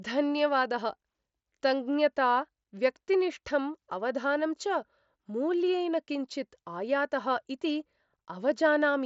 धन्यवादः। तञ्ज्ञता, व्यक्तिनिष्ठं अवधानं च मूल्येन किञ्चित् आयातः इति अवजानामि।